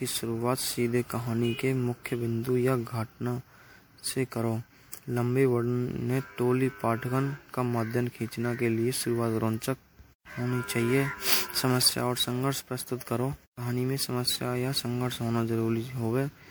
की शुरुआत सीधे कहानी के मुख्य बिंदु या घटना से करो। लंबी टोली पाठ्यक्रम का माध्यम खींचना के लिए शुरुआत रंचक होनी चाहिए। समस्या और संघर्ष प्रस्तुत करो। कहानी में समस्या या संघर्ष होना जरूरी है